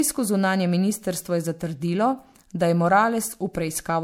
zunanje ministrstvo je zatrdilo, da je Morales v preiskavo